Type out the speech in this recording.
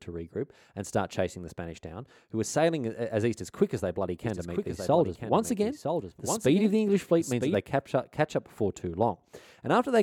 regroup, and start chasing the Spanish down, who are sailing as east as quick as they bloody can to meet these soldiers. But once again, the speed of the English fleet means that they catch up, catch up before too long. And after they